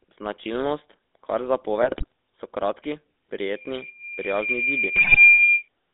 Značilnost, kar zapoved, so kratki, prijetni, prijazni gibi.